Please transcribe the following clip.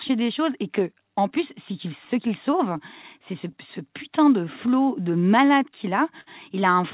des choses et que en plus, ce qu'il sauve, c'est ce, putain de flot de malade qu'il a. Il a un